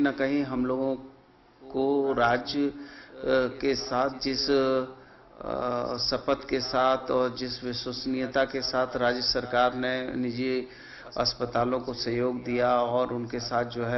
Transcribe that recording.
ना कहीं हम लोगों को राज्य के साथ जिस शपथ के साथ और जिस विश्वसनीयता के साथ राज्य सरकार ने निजी अस्पतालों को सहयोग दिया और उनके साथ जो है